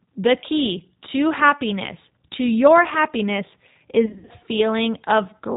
The key to happiness, to your happiness, is the feeling of